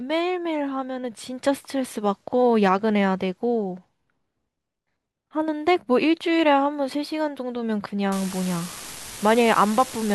매일매일 하면은 진짜 스트레스 받고 야근해야 되고 하는데 뭐 일주일에 한 번 3시간 정도면 그냥 뭐냐. 만약에 안